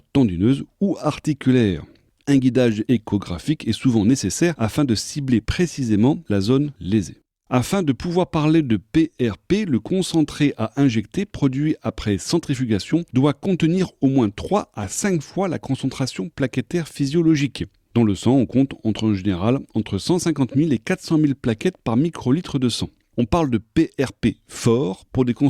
tendineuses ou articulaires. Un guidage échographique est souvent nécessaire afin de cibler précisément la zone lésée. Afin de pouvoir parler de PRP, le concentré à injecter produit après centrifugation doit contenir au moins 3 à 5 fois la concentration plaquettaire physiologique. Dans le sang, on compte entre, en général entre 150 000 et 400 000 plaquettes par microlitre de sang. On parle de PRP fort pour des